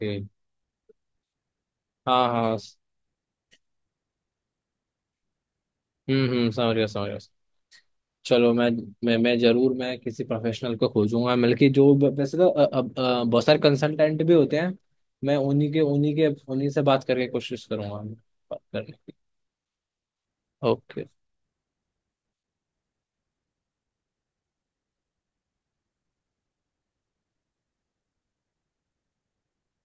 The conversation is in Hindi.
हाँ हाँ हाँ। हम्म हम्म समझ गया समझ गया चलो मैं मैं मैं जरूर मैं किसी प्रोफेशनल को खोजूंगा बल्कि जो ब- वैसे तो अ- अब अ, बहुत सारे कंसल्टेंट भी होते हैं मैं उन्हीं के उन्हीं के उन्हीं से बात करके कोशिश करूंगा बात करने की ओके